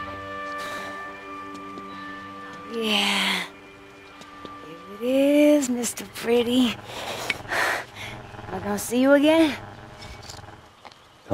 pretty. Am I gonna see you again?